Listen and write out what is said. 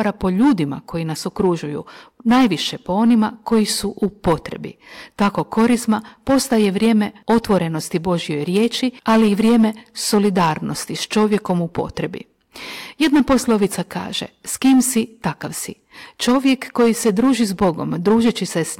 po ljudima koji nas okružuju, najviše po onima koji su u potrebi. Tako korizma postaje vrijeme otvorenosti Božjoj riječi, ali i vrijeme solidarnosti s čovjekom u potrebi. Jedna poslovica kaže, s kim si, takav si. Čovjek koji se druži s Bogom, družeći se s